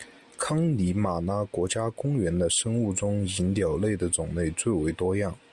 康尼玛拉国家公园的生物中以鸟类的种类最为多样。